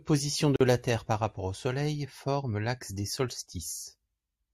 positions de la Terre par rapport au Soleil forment l'axe des solstices.